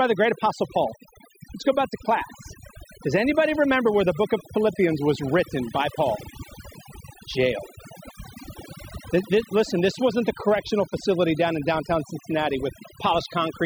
by the great apostle Paul. Let's go back to class. Does anybody remember where the book of Philippians was written by Paul? Jail. listen, this wasn't the correctional facility down in downtown Cincinnati with polished concrete